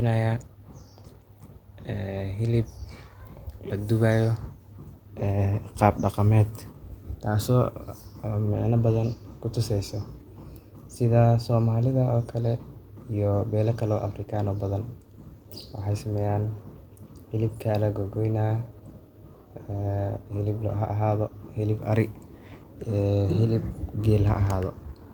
muujinaya, ee hilib lagu duubayo, ee qaab dhaqameed taaso, ah, meyna badan ku tuseyso. Sidaa soomaalida oo kale iyo beelo kalo afrikaano badan. Waxay sameyaan, hilibka la gogoynaa, ah, hilib loo aha ahaado, hilib ari, ee, hilib geel aha ahaado.